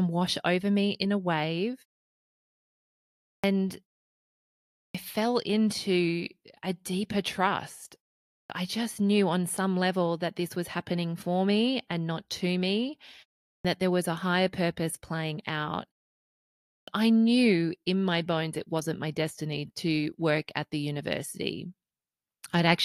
wash over me in a wave. And fell into a deeper trust I just knew on some level that this was happening for me and not to me, that there was a higher purpose playing out. I knew in my bones it wasn't my destiny to work at the university. I'd